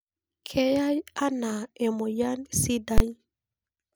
Keyae ana emoyian sidai.